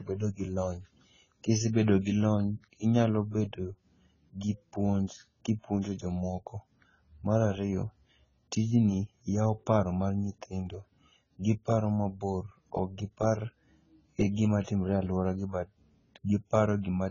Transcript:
bedo gi lony. Kisebedo gi lony, inyalo bedo gi puonj kipuonjo jomoko. Marariyo, tijni yawo par mar nyithindo, giparo mabor ok gipar e gima timore alwora gi. but giparo e gima